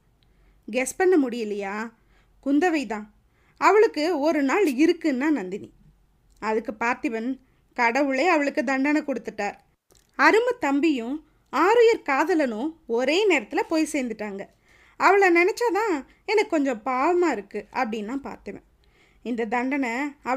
guess பண்ண முடியலையா குந்தவை தான் அவளுக்கு ஒரு நாள் இருக்குன்னா நந்தினி அதுக்கு பார்த்திபன் கடவுளே அவளுக்கு தண்டனை கொடுத்துட்டார் அரும தம்பியும் ஆரியர் காதலனும் ஒரே நேரத்தில் போய் சேர்ந்துட்டாங்க அவளை நினச்சாதான் எனக்கு கொஞ்சம் பாவமாக இருக்குது அப்படின்னா பார்த்துவேன் இந்த தண்டனை